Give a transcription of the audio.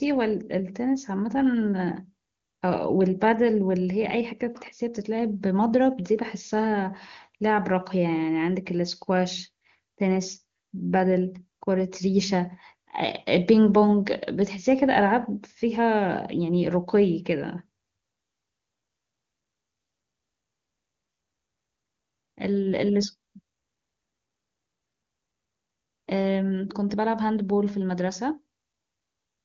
هو ال- التنس عامة آه، والبادل واللي هي اي حاجه بتحسيها بتتلعب بمضرب دي بحسها لعب راقيه يعني عندك الاسكواش تنس بادل كرة ريشة آه، بينج بونج بتحسيها كده ألعاب فيها يعني رقي كده ال... ال... آم، كنت بلعب هاند بول في المدرسة